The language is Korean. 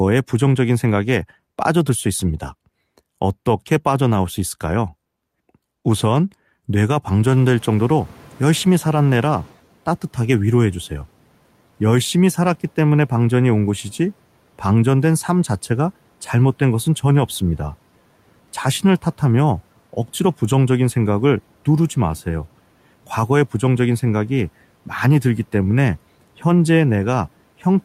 부정적인 생각에 빠져들 수 있습니다. 어떻게 빠져나올 수 있을까요? 우선 뇌가 방전될 정도로 열심히 살았네라 따뜻하게 위로해 주세요. 열심히 살았기 때문에 방전이 온 것이지 방전된 삶 자체가 잘못된 것은 전혀 없습니다. 자신을 탓하며 억지로 부정적인 생각을 누르지 마세요. 과거의 부정적인 생각이 많이 들기 때문에 현재의 내가